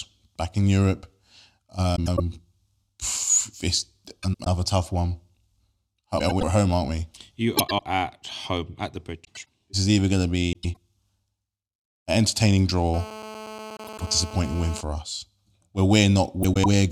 Back in Europe um, it's another tough one. We're at home, aren't we? You are at home at the bridge. This is either going to be an entertaining draw or a disappointing win for us, where we're not where we're